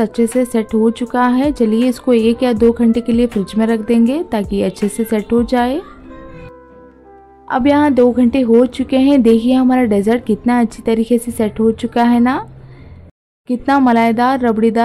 अच्छे से सेट हो चुका है चलिए इसको एक या दो घंटे के लिए फ्रिज में रख देंगे ताकि अच्छे से सेट हो जाए अब यहाँ दो घंटे हो चुके हैं देखिए हमारा डेजर्ट कितना अच्छी तरीके से सेट हो चुका है ना कितना मलाईदार रबड़ीदार